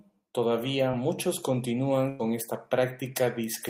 todavía muchos continúan con esta práctica